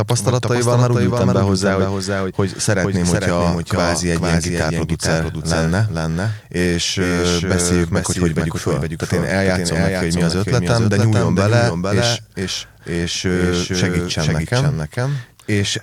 vagy tapasztalataival már úgy ültem be hozzá, hogy, hogy szeretném, hogyha kvázi egy ilyen gitárproducer lenne, és beszéljük meg, hogy hogy vegyük föl. Tehát én eljátszom neki, hogy mi az ötletem, de nyúljon bele, és, és segítsen nekem